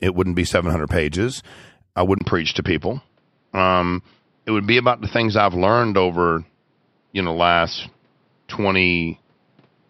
it wouldn't be 700 pages. I wouldn't preach to people. Um, it would be about the things I've learned over, you know, last 20